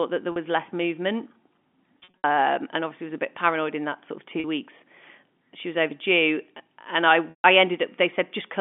that there was less movement um and obviously was a bit paranoid in that sort of two weeks she was overdue and i i ended up they said just come